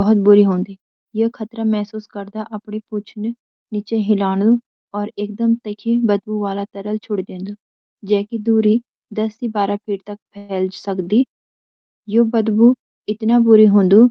बहोत बूरो हुंदु। यो खतरो महसुस करदा अपणी पूछ्यूं नीचे हळाऊंदु और एकदम तीखि बदबू वाला तरल छोड़ी देन्दु, जे कि दुरी दस - बारह फीट तक फैल सक्दु। यो बदबू इतना बूरो हुंदु